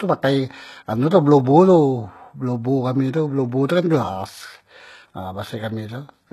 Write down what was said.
tu pakai tu anu tu bloboh tu, bloboh kami tu bloboh kan gelas ha base kami tu